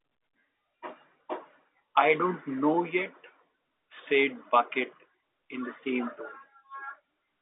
"I don't know yet," said Bucket in the same tone.